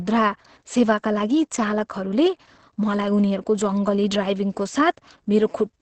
खुद्रा सेवाका लागि चालकहरूले मलाई उनीहरूको जङ्गली ड्राइभिङ्गको साथ मेरो